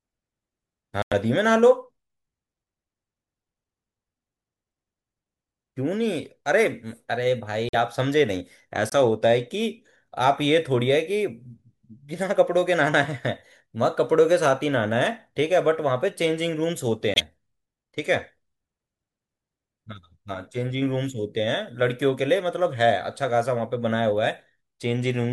हाँ नदी में नहा लो क्यों नहीं अरे अरे भाई आप समझे नहीं ऐसा होता है कि आप ये थोड़ी है कि बिना कपड़ों के नहाना है मग कपड़ों के साथ ही नहाना है ठीक है बट वहां पे चेंजिंग रूम्स होते हैं ठीक है हाँ हाँ चेंजिंग रूम्स होते हैं लड़कियों के लिए मतलब है अच्छा खासा वहां पे बनाया हुआ है चेंजिंग